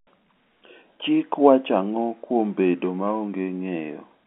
Chik wachang'o kuom bedo maonge ng'eyo?